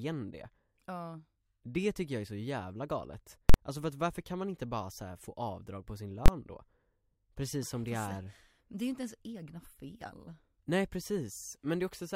igen det Ja Det tycker jag är så jävla galet Alltså för att varför kan man inte bara så få avdrag på sin lön då? Precis som det är Det är ju inte ens egna fel Nej precis, men det är också så